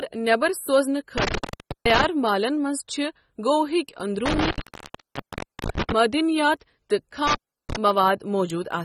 نٮ۪بَر سوزنہٕ مالَن منٛز چھِ گوہٕک أنٛدرونی معد نِیات تہٕ خام مَواد موٗجوٗد